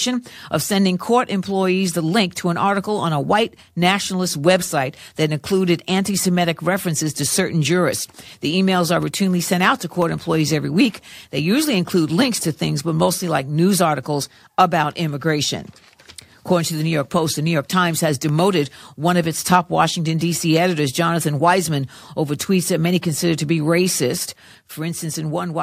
of sending court employees the link to an article on a white nationalist website that included anti Semitic references to certain jurists. The emails are routinely sent out to court employees every week. They usually include links to things, but mostly like news articles about immigration. According to the New York Post, the New York Times has demoted one of its top Washington, D.C. editors, Jonathan Weisman, over tweets that many consider to be racist. For instance, in one,